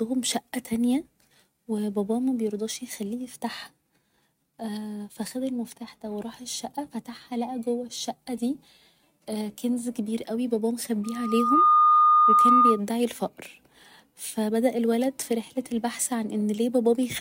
شقة تانية و باباه مبيرضاش يخليه يفتحها ف خد المفتاح ده و راح الشقة فتحتها لقى جوة الشقة دي كنز كبير اوي باباه مخبيه عليهم و كان بيدعي الفقر فبدأ الولد في رحلة البحث عن ان ليه باباه بيخلي